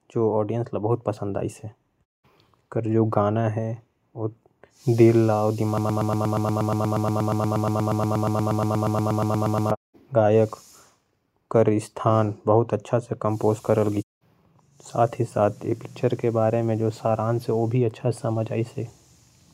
है। और गाना हर भी दिल और दिमाग बहुत बढ़िया काम करीन हैं।